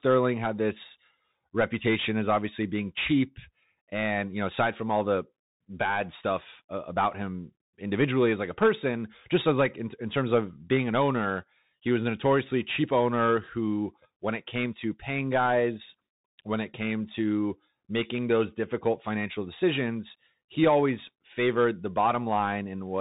Sterling had this reputation as obviously being cheap. And, you know, aside from all the bad stuff uh, about him individually as like a person, just as like in, in terms of being an owner, he was a notoriously cheap owner who, when it came to paying guys, when it came to making those difficult financial decisions, he always favored the bottom line and